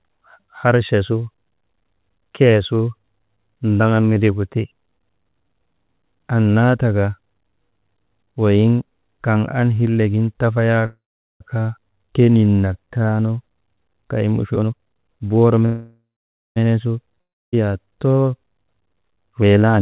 archa su, keesu ndaŋa mindrigu ti. Annaa taka weyiŋ kaŋ an hillek gin tafayaa kaa kenin nak taanu kay muchoonu bor mene su kundriyaa too weelaanderi,